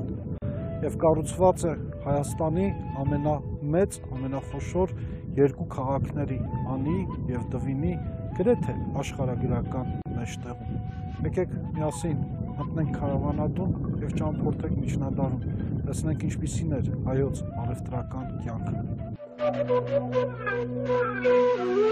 եւ կառուցված է Հայաստանի ամենամեծ, ամենախոշոր երկու քաղաքների՝ Անի եւ Դվինի, գրեթե աշխարհագրական մեջտեղում։ Եկեք միասին մտնենք քարավանատուն եւ ճամփորդեք միջնադարում։ Տեսնենք ինչպիսին էր հայոց առևտրական կյանքը։